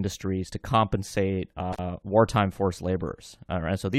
Industries to compensate uh, wartime forced laborers. And so these